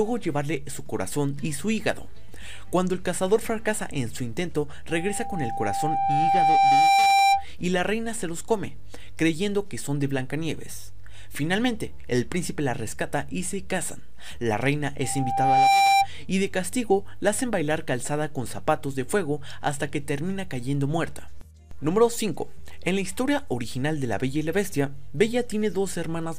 luego llevarle su corazón y su hígado. Cuando el cazador fracasa en su intento, regresa con el corazón y hígado de un cerdo, y la reina se los come, creyendo que son de Blancanieves. Finalmente, el príncipe la rescata y se casan. La reina es invitada a la boda y de castigo la hacen bailar calzada con zapatos de fuego hasta que termina cayendo muerta. Número 5. En la historia original de La Bella y la Bestia, Bella tiene dos hermanas